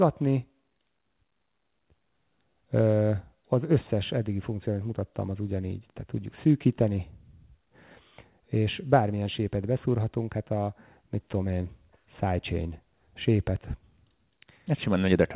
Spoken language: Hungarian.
mozgatni. Az összes eddigi funkciót mutattam, az ugyanígy, tehát tudjuk szűkíteni, és bármilyen sépet beszúrhatunk, hát a, mit tudom én, sidechain sépet. Ezt simán negyedekre